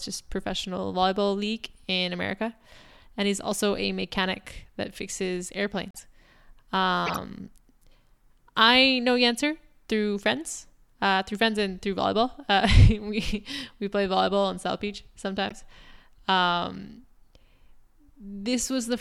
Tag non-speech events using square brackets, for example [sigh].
just Professional Volleyball League in America. And he's also a mechanic that fixes airplanes. Um, I know Yanser through friends uh, through friends and through volleyball. Uh, [laughs] we we play volleyball on South Beach sometimes. Um, this was the